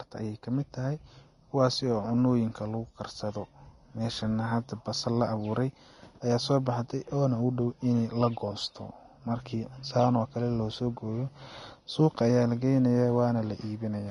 ayay kamid tahay kuwaasi oo cunooyinka lagu karsado meshan nah hada basal la abuuray ayaa sobaxde oo nah u dhow in lagosto marki saan oo kale losoo gooyo suuqa ayaa lageynayaa waa nah la ibinayaa.